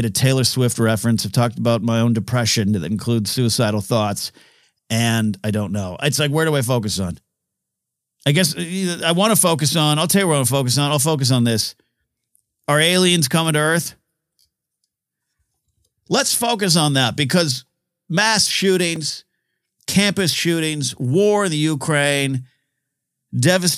a Taylor Swift reference. I've talked about my own depression that includes suicidal thoughts. And I don't know. It's like, where do I focus on? I guess uh, I want to focus on, I'll tell you where I want to focus on. I'll focus on this. Are aliens coming to Earth? Let's focus on that because mass shootings, campus shootings, war in the Ukraine, devastating